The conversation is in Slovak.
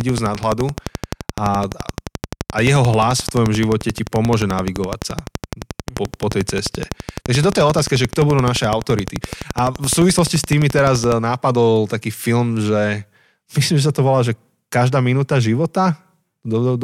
vidí ju z nadhľadu a, a jeho hlas v tvojom živote ti pomôže navigovať sa po, po tej ceste. Takže toto je otázka, že kto budú naše autority. A v súvislosti s mi teraz eh, nápadol taký film, že myslím, že sa to volá, že každá minúta života.